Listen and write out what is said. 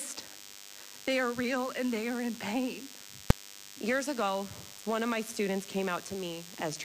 they are real, and they are in pain. Years ago, one of my students came out to me as